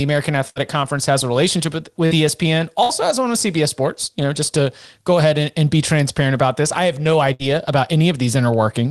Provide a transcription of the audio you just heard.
American Athletic Conference has a relationship with, with ESPN, also has one with CBS Sports, you know, just to go ahead and, and be transparent about this. I have no idea about any of these inner workings.